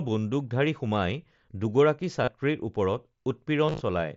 বন্দুকধাৰী সোমাই দুগৰাকী ছাত্ৰীৰ ওপৰত উৎপীড়ন চলায়